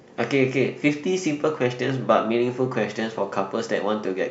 okay okay fifty simple questions but meaningful questions for couples that want to get